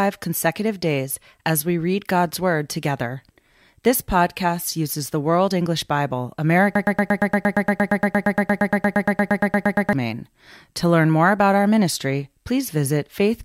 consecutive days as we read God's Word together. This podcast uses the World English Bible, American domain. To learn more about our ministry, please visit